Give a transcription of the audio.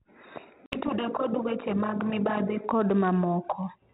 itude kod weche mag mibadhi kod mamoko